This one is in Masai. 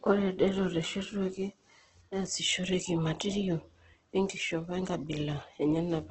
Ore det, oteshetuaki neasishoreki imatirio enkishopo enkabila enye